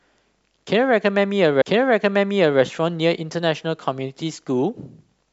can you recommend me a restaurant near International Community School